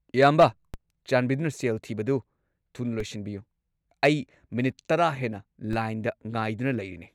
ꯑꯌꯥꯝꯕ, ꯆꯥꯟꯕꯤꯗꯨꯅ ꯁꯦꯜ ꯊꯤꯕꯗꯨ ꯊꯨꯅ ꯂꯣꯏꯁꯤꯟꯕꯤꯌꯨ! ꯑꯩ ꯃꯤꯅꯤꯠ ꯱꯰ ꯍꯦꯟꯅ ꯂꯥꯏꯟꯗ ꯉꯥꯏꯗꯨꯅ ꯂꯩꯔꯤꯅꯦ꯫